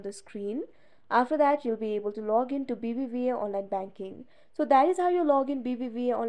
the screen. After that, you'll be able to log in to BBVA Online Banking. So that is how you log in BBVA